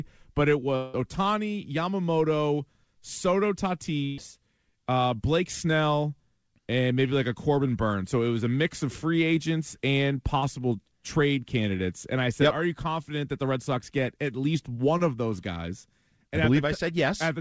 but it was Ohtani, Yamamoto, Soto Tatis, uh, Blake Snell, and maybe like a Corbin Burn. So it was a mix of free agents and possible trade candidates. And I said, yep. Are you confident that the Red Sox get at least one of those guys? And I believe I said yes. At the